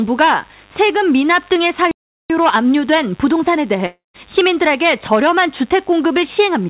정부가 세금 미납 등의 사유로 압류된 부동산에 대해 시민들에게 저렴한 주택 공급을 시행합니다.